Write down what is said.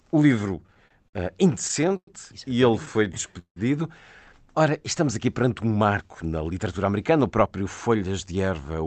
o livro uh, indecente Isso. É e ele foi despedido. Ora, estamos aqui perante um marco na literatura americana, o próprio Folhas de Erva